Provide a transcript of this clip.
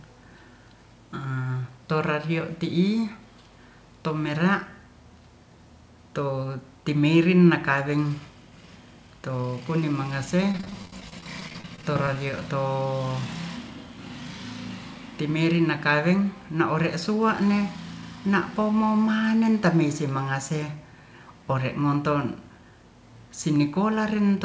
a'torario ti'i tomera'to timeirin nakaweng to kunni mangase torario to timiring nakaweng na'ore sua'ne na'popomomanen tami'simang mangaseh ore'monton sinikolar rento